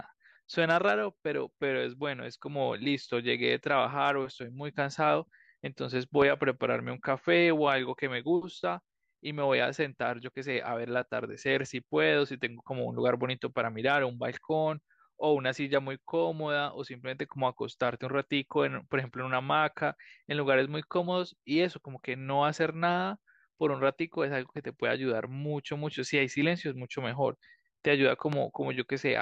Suena raro, pero, pero es bueno, es como listo, llegué de trabajar o estoy muy cansado, entonces voy a prepararme un café o algo que me gusta y me voy a sentar, yo qué sé, a ver el atardecer si puedo, si tengo como un lugar bonito para mirar, un balcón o una silla muy cómoda o simplemente como acostarte un ratico, en, por ejemplo, en una hamaca, en lugares muy cómodos y eso, como que no hacer nada por un ratico es algo que te puede ayudar mucho, mucho. Si hay silencio es mucho mejor. Te ayuda como, como yo que sé,